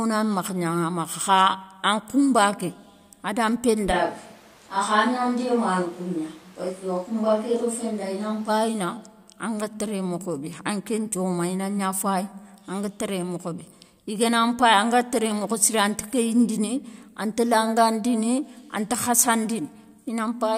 nakhaŋa mmakha kha, an khoumba ké anda penda ké a kha na ndémana kougna passki khoumba ké do fenda i nan payina anga téré mokho bé, anké nthioma i na gna fayini anga téré mokho bé, i gana npayi anga téréné mokho ké bé anta kéyindini, anta lagandini anta khassandini, i nan